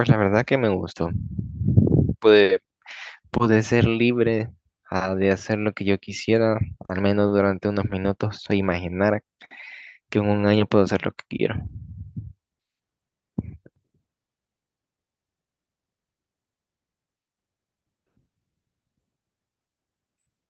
Pues la verdad que me gustó. Pude ser libre, ah, de hacer lo que yo quisiera, al menos durante unos minutos, o imaginar que en un año puedo hacer lo que quiero.